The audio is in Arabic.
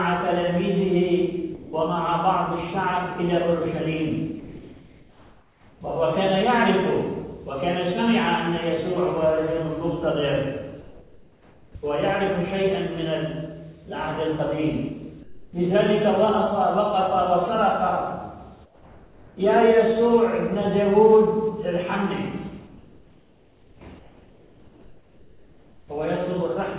مع تلاميذه ومع بعض الشعب إلى أورشليم وهو كان يعرف وكان سمع أن يسوع هو رجل مقتدر ويعرف شيئا من العهد القديم لذلك وقف وقف وصرخ يا يسوع ابن داوود ارحمني